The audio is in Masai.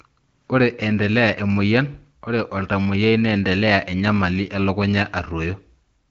Ore entelea emoyian, ore oltamoyiai nendelea enyamali elukunya aruoyo.